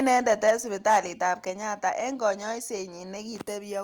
inendet eng sipitalit ab Kenyatta eng kanyoiset nyi nekitebi